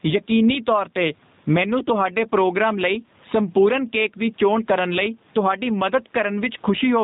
ਯਕੀਨੀ ਤੌਰ 'ਤੇ! ਮੈਨੂੰ ਤੁਹਾਡੇ ਪ੍ਰੋਗਰਾਮ ਲਈ ਸੰਪੂਰਨ ਕੇਕ ਦੀ ਚੋਣ ਕਰਨ ਲਈ ਤੁਹਾਡੀ ਮਦਦ ਕਰਨ ਵਿੱਚ ਖੁਸ਼ੀ